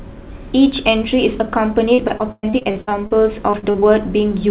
each entry is accompanied by authentic examples of the word being